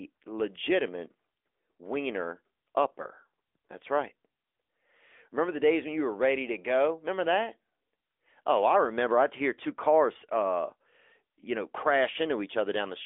legitimate wiener upper. That's right. Remember the days when you were ready to go? Remember that? Oh, I remember. I'd hear two cars, uh, you know, crash into each other down the